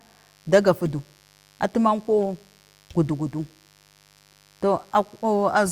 da gafudu, atu manko gudu gudu, to ko, azu,